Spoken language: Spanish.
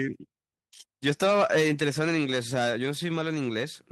Yo estaba eh, interesado en el inglés, o sea, yo no soy malo en inglés,